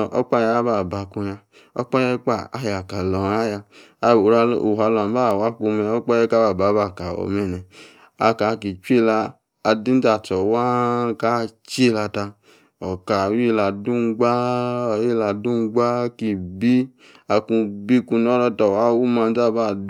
okpahe aba ba kunya. Okpahe gba afia kalo̱n aya. Oru ufua alumba wa akun me̱ okpahe aba ba aba ka wuo be̱ne̱ Aka gi chu yela adi inzacho waa ka chi yela ta, o̱ka wi yela adun gbaa wi yela dum gbaa kibi, akwu bi kun no̱ro̱ ta wa wi manzi aba